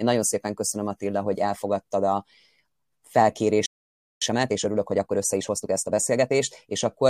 nagyon szépen köszönöm Attila, hogy elfogadtad a felkérésemet, és örülök, hogy akkor össze is hoztuk ezt a beszélgetést, és akkor